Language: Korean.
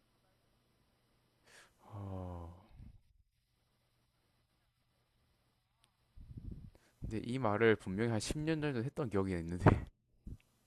어 근데 이 말을 분명히 한 10년 전에도 했던 기억이 있는데